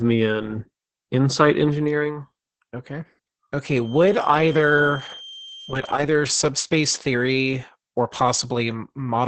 me an insight engineering. Okay. Okay. Would either would either subspace theory or possibly modeling